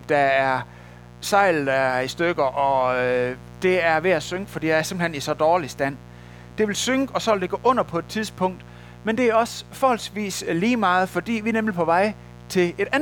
der er sejl, der er i stykker, og øh, det er ved at synke, for det er simpelthen i så dårlig stand. Det vil synke, og så vil det gå under på et tidspunkt, men det er også forholdsvis lige meget, fordi vi er nemlig på vej til et